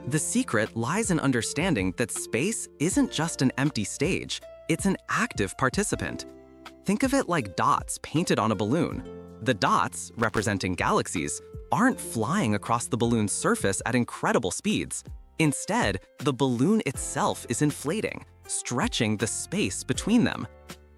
The secret lies in understanding that space isn't just an empty stage, it's an active participant. Think of it like dots painted on a balloon. The dots, representing galaxies, aren't flying across the balloon's surface at incredible speeds. Instead, the balloon itself is inflating, stretching the space between them.